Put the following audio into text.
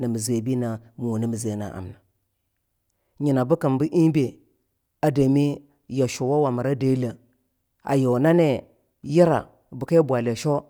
namii zee beane nam toah kabra mi wungne mii zea na amna nyina bikim bu eingbe a dami yashuwa wamira deleh a Yunani yira bikeah Bwalya sheaw